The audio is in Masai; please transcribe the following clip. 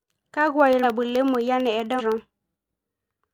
Kakwa ibulabul lemoyian e Down syndrome?